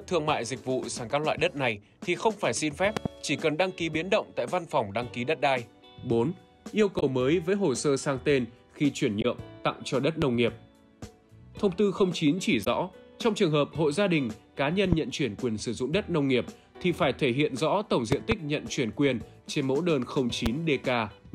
thương mại dịch vụ sang các loại đất này thì không phải xin phép, chỉ cần đăng ký biến động tại văn phòng đăng ký đất đai. 4. Yêu cầu mới với hồ sơ sang tên khi chuyển nhượng tặng cho đất nông nghiệp. Thông tư 09 chỉ rõ trong trường hợp hộ gia đình, cá nhân nhận chuyển quyền sử dụng đất nông nghiệp thì phải thể hiện rõ tổng diện tích nhận chuyển quyền trên mẫu đơn 09 DK